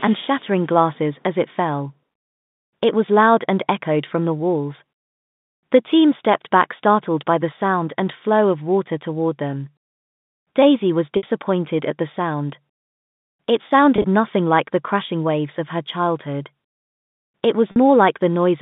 and shattering glasses as it fell. It was loud and echoed from the walls. The team stepped back, startled by the sound and flow of water toward them. Daisy was disappointed at the sound. It sounded nothing like the crashing waves of her childhood. It was more like the noise